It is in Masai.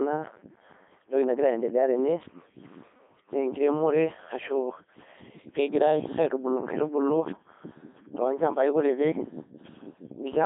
ena entoki nagira aiendelea tene nee enkiremore arashu kegirai aitubulu nkaitubulu tolchambai kutitik,